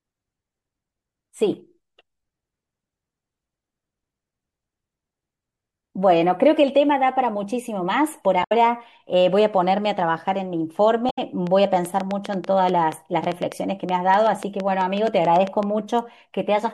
Sí. Bueno, creo que el tema da para muchísimo más. Por ahora eh, voy a ponerme a trabajar en mi informe, voy a pensar mucho en todas las, las reflexiones que me has dado, así que bueno, amigo, te agradezco mucho que te hayas